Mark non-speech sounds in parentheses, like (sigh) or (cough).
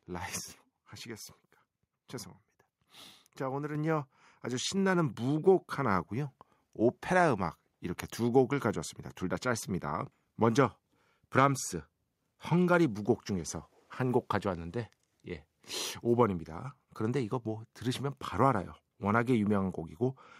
라이스로 (laughs) 하시겠습니까? 죄송합니다. 자, 오늘은요. 아주 신나는 무곡 하나 하고요. 오페라 음악 이렇게 두 곡을 가져왔습니다. 둘 다 짧습니다. 먼저 브람스 헝가리 무곡 중에서 한 곡 가져왔는데 예. 5번입니다. 그런데 이거 뭐 들으시면 바로 알아요. 워낙에 유명한 곡이고